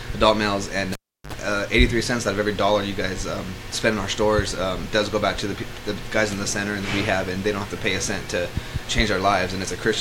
adult males, and uh, 83 cents out of every dollar you guys um, spend in our stores um, does go back to the, the guys in the center and the rehab, and they don't have to pay a cent to change our lives. And it's a